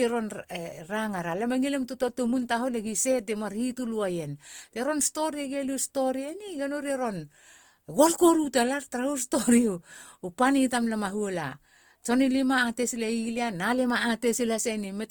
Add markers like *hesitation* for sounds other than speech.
e ron *hesitation* rangar alam e ngilina tu töa tu moun tahol egi sei ti mar hitol uaien. Te ron storie gia lia u stori eni, nori e ron gol koru talar, taraha u stori u pani tamlam a huola. A tson ili ema atei silei lia na lia ma atei sil haseien ne i me